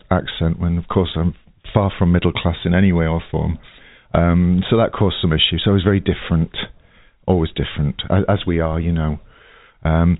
accent when, of course, I'm far from middle class in any way or form. Um, so that caused some issues. I was very different, always different, as we are, you know. Um,